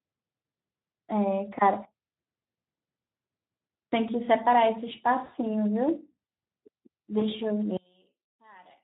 É, cara, tem que separar esse espacinho, viu? Deixa eu ver. Cara,